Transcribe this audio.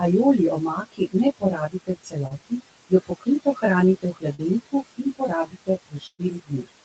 aioli omake ne porabite v celoti, jo pokrito hranite v hladilniku in porabite v štirih dneh.